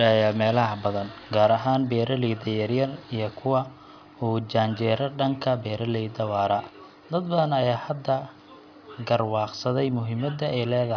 kordhaya meelaha badan, gaar ahaan beeraleyda yaryar iyo kuwa u janjeera dhanka beeraleyda waara. Dad badan ayaa hadda garwaaqsaday muhiimadda ay leedahay